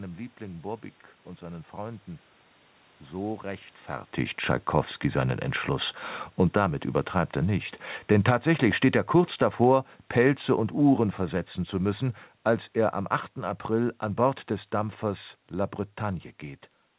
meinem Liebling Bobik und seinen Freunden. So rechtfertigt Tschaikowski seinen Entschluss. Und damit übertreibt er nicht. Denn tatsächlich steht er kurz davor, Pelze und Uhren versetzen zu müssen, als er am 8. April an Bord des Dampfers La Bretagne geht –